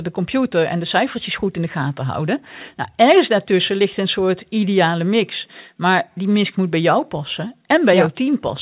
de computer en de cijfertjes goed in de gaten houden. Nou, ergens daartussen ligt een soort ideale mix. Maar die mix moet bij jou passen en bij jouw team passen.